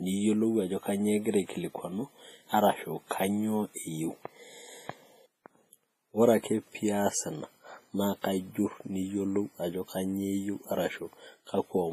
niyiolou ajo kainyoo egira aikiluanu arashu kainyoo eyieu ore ake pee iyaas nena neyiolou ajo kanyioo